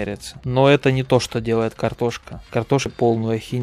померяться. Но это не то, что делает картошка. Картошка полную ахинею